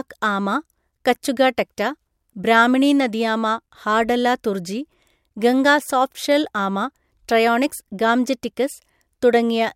ആമ (കച്ചുഗ ടെക്റ്റ), ബ്രാഹ്മിണി നദിയാമ (ഹാർഡെല്ല തുർജീ), ഗംഗാ സോഫ്റ്റ് ഷെൽ ആമ (ട്രയോണിക്സ് ഗാംജെറ്റിക്കസ് ) തുടങ്ങിയ